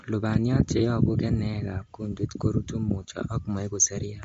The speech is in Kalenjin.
Lubaniat cheyobu keneekab kuntit ko rutu mutyo ak moiku seriat.